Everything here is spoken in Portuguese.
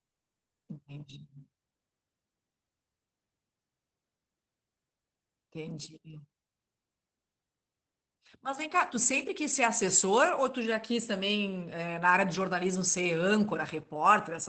Entendi, entendi. Mas vem cá, tu sempre quis ser assessor ou tu já quis também, é, na área de jornalismo, ser âncora, repórter, essas